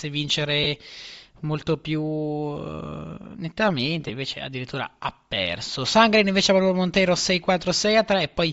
vincere molto più eh, nettamente, invece addirittura ha perso. Sangren invece a Paolo Montero 6-4-6-3 e poi